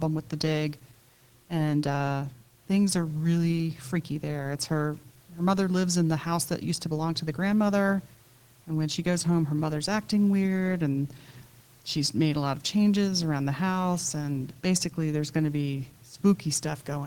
with the dig, and uh, things are really freaky there. It's her her mother lives in the house that used to belong to the grandmother, and when she goes home, her mother's acting weird, and she's made a lot of changes around the house, and basically there's going to be spooky stuff going